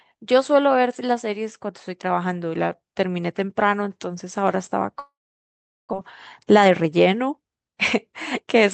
yo suelo ver las series cuando estoy trabajando y la terminé temprano, entonces ahora estaba la de relleno, que